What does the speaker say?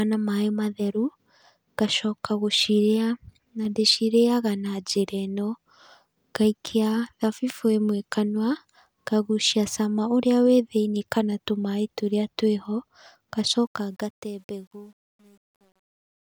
na maĩ matheru, ngacoka gũcirĩa, na ndĩcirĩaga na njĩra ĩno, ngaikia thabibũ ĩmwe kanua, ngagucia cama ũrĩa wĩ thĩiniĩ kana tũmaĩ tũrĩa twĩho ngacoka ngate mbegũ na ikoro.